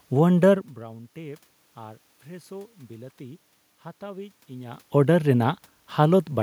wonder brown tape ᱟᱨ Fresho ᱵᱤᱞᱟᱹᱛᱤ ᱦᱟᱛᱟᱣᱤᱡᱽ ᱤᱧᱟᱜ ᱚᱰᱟᱨ ᱨᱮᱱᱟᱜ ᱦᱟᱞᱚᱛ